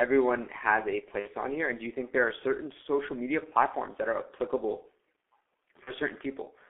everyone has a place on here, and do you think there are certain social media platforms that are applicable for certain people?